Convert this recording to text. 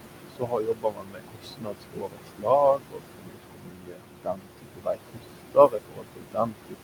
Så har jobber man med kostnadsoverslag og finne ut hvor mye den type vei koster i forhold til den type vei.